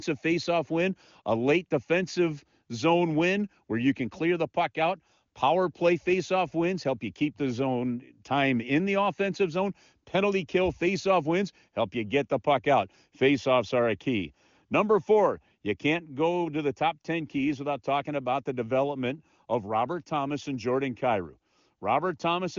faceoff win, a late defensive zone win where you can clear the puck out. Power play faceoff wins help you keep the zone time in the offensive zone. Penalty kill faceoff wins help you get the puck out. Faceoffs are a key. Number four, you can't go to the top 10 keys without talking about the development of Robert Thomas and Jordan Kyrou. Robert Thomas,